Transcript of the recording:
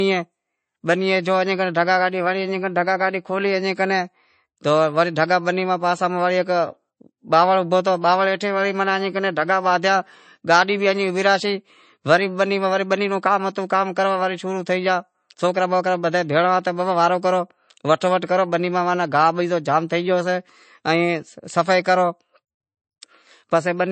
بنیئے، بنیئے جوئے وڑے ایئں ڈھگا گاڈی کھولی، ڈھگا بنی رے پاہے ہیک باوڑ اوبھو ہتو اونے ہیٹھا ڈھگا بادہیا گاڈی بھی وراشی ورے بنی ماسہ کام ہتو تو کام کروا شروع تھے گیا سوکرا بوکرا ابدہا ئے بھیڑا ہتا بابا وارو کرو وٹھو وٹھ کرو بنی ماہ گاہ بیزو جام تھے گیو سے ائیں صفائی کرو پسے بنی